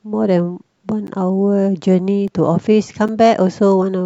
more than one hour journey to office come back also one hour